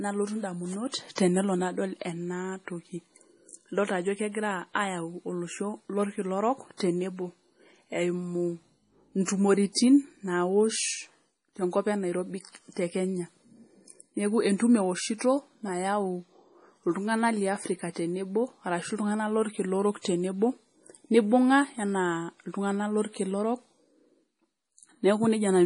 nalotu indamunot adolita ayau olosho lo kila orok te nebo, eimu itumoritin naosh te nkop enairobi te Kenya. Neaku etumo eoshita nayau iltunganak le afrika tenebo arashu iltunganak lo losho lo kila orok tenebo neibunga enaa iltunganak lo kila orok tenebo neaku nejia nanu